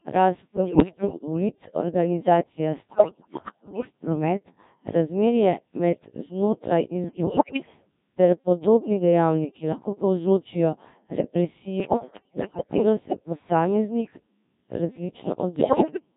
razporeditev ulic, organizacija stavb, gost promet, razmerje med znotraj in zunaj ter podobni dejavniki lahko povzročajo represijo, na katero se posameznik različno odzove.